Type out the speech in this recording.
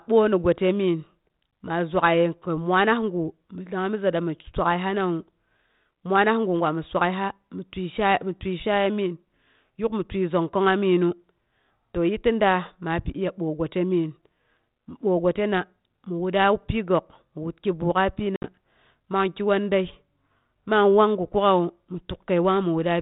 boi ni gwatə migin. Maa zwak'aiye kin mwanus gu mi dangmiga dami swak'ai hanawu, mwaanas gu gwame suak'aiha mi tiəi shaaiya migin yuk mi təi zongkongnga miginu, to yii ti daas, ma pi iya boi gwatə migm, mi boi gwatena mi wutra a pyi gook mi wak ki ɓuk'a a pyina, man ki wanda man wang gu kuk'awu, mi tak kəi wang mi wutra